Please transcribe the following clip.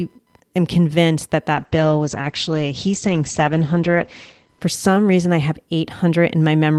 am convinced that that bill was actually, he's saying 700. For some reason, I have 800 in my memory